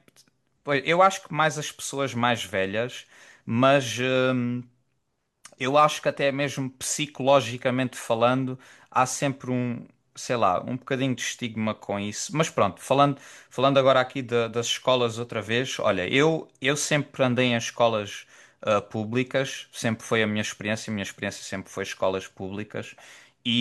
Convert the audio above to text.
pois, eu acho que mais as pessoas mais velhas, mas eh, Eu acho que até mesmo psicologicamente falando, há sempre um, sei lá, um bocadinho de estigma com isso. Mas pronto, falando, falando agora aqui da- das escolas outra vez, olha, eu, eu sempre andei em escolas ah, públicas, sempre foi a minha experiência, a minha experiência sempre foi escolas públicas.